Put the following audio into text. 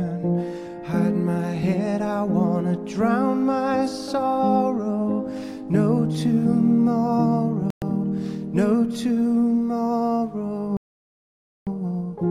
Hide my head, I wanna drown my sorrow. No tomorrow, no tomorrow.